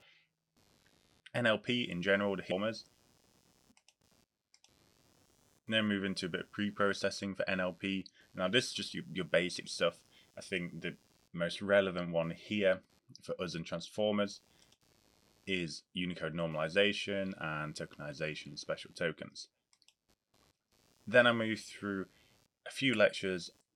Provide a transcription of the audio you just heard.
NLP in general, the history Transformers. then move into a bit of pre-processing for NLP. Now this is just your, your basic stuff. I think the most relevant one here for us in Transformers is Unicode normalization and tokenization special tokens. Then I move through a few lectures